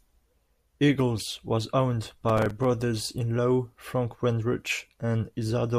Eagle's was owned by brothers-in-law, Frank Weindruch and Isadore